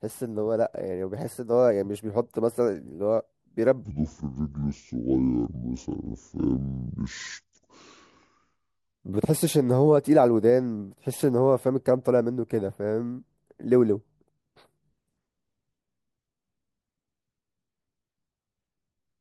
تحس ان هو لا يعني هو بيحس ان هو يعني مش بيحط مثلا اللي هو بيرب ضفر رجله الصغير مثلا فاهم مش ما بتحسش ان هو تقيل على الودان بتحس ان هو فاهم الكلام طالع منه كده فاهم لولو